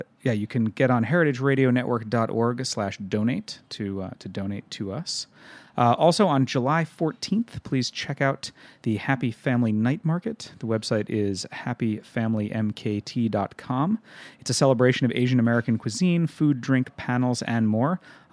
yeah, you can get on heritageradionetwork.org/donate to uh, to donate to us. Uh, also, on July 14th, please check out the Happy Family Night Market. The website is happyfamilymkt.com. It's a celebration of Asian American cuisine, food, drink, panels, and more.